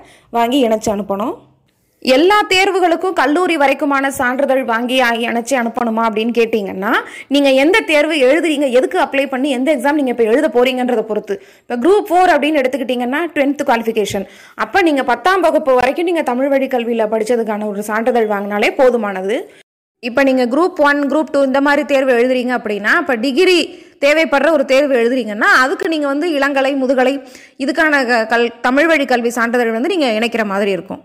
வாங்கி இணைச்சி அனுப்பணும் எல்லா தேர்வுகளுக்கும் கல்லூரி வரைக்குமான சான்றிதழ் வாங்கி அணைச்சி அனுப்பணுமா அப்படின்னு கேட்டிங்கன்னா நீங்கள் எந்த தேர்வு எழுதுறீங்க எதுக்கு அப்ளை பண்ணி எந்த எக்ஸாம் நீங்கள் இப்போ எழுத போகிறீங்கன்றத பொறுத்து இப்போ குரூப் ஃபோர் அப்படின்னு எடுத்துக்கிட்டிங்கன்னா டுவென்த்து குவாலிஃபிகேஷன் அப்போ நீங்கள் பத்தாம் வகுப்பு வரைக்கும் நீங்கள் தமிழ் வழி கல்வியில் படித்ததுக்கான ஒரு சான்றிதழ் வாங்கினாலே போதுமானது இப்போ நீங்கள் குரூப் ஒன் குரூப் டூ இந்த மாதிரி தேர்வு எழுதுறீங்க அப்படின்னா இப்போ டிகிரி தேவைப்படுற ஒரு தேர்வு எழுதுறீங்கன்னா அதுக்கு நீங்கள் வந்து இளங்கலை முதுகலை இதுக்கான கல் தமிழ் வழி கல்வி சான்றிதழ் வந்து நீங்கள் இணைக்கிற மாதிரி இருக்கும்